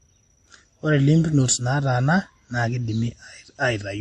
ore lymph nodes nataana na kindimi aitayu.